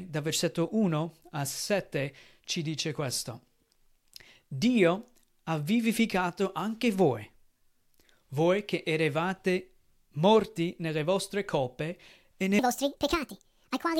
dal versetto 1 a 7, ci dice questo. Dio ha vivificato anche voi, voi che eravate morti nelle vostre colpe e nei vostri peccati, ai quali